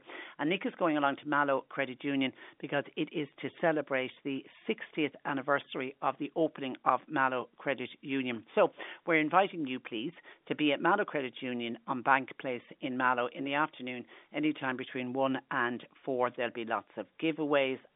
And Nick is going along to Mallow Credit Union because it is to celebrate the 60th anniversary of the opening of Mallow Credit Union. So, we're inviting you, please, to be at Mallow Credit Union on Bank Place in Mallow in the afternoon, anytime between 1 and 4. There'll be lots of giveaways.